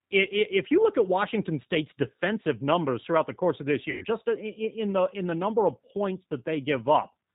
if you look at Washington State's defensive numbers throughout the course of this year, just in the in the number of points that they give up,